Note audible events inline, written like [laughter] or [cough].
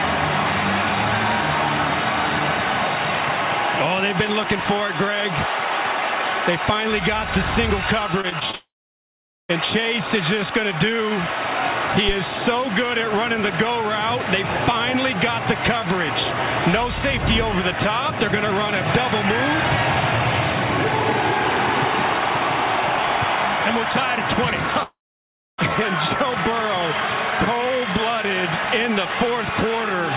oh, they've been looking for it, Greg. They finally got the single coverage. And Chase is just going to do, he is so good at running the go route. They finally got the coverage. No safety over the top. They're going to run a double move. And we're tied at 20. [laughs] and Joe Burrow, cold-blooded in the fourth quarter,